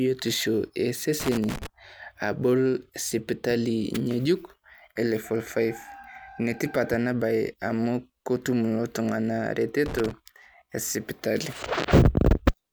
buiitisho e seseni abool sipitali nyejuuk e Level Five. Netipat ena baye amu kotuum oltung'anak retoto e sipitali.